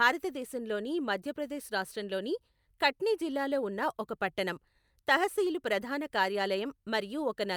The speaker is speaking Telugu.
భారతదేశంలోని మధ్యప్రదేశ్ రాష్ట్రంలోని కట్ని జిల్లాలో ఉన్న ఒక పట్టణం, తహసీలు ప్రధాన కార్యాలయం మరియు ఒక